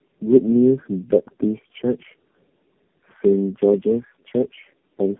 Good News Baptist Church Saint George's Church and